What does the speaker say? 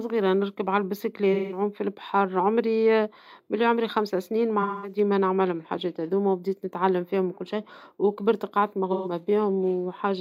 صغيرة نركب على الدراجة نعوم في البحر من لي عمري خمس سنين ديما نعملهم الحاجات هذوما ، وكبرت قعدت مغرومة بهم وحاجة